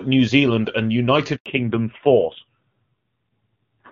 New Zealand, United Kingdom force.